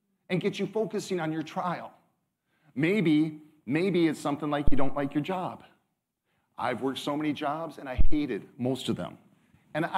and get you focusing on your trial. Maybe, maybe it's something like you don't like your job. I've worked so many jobs and I hated most of them. And I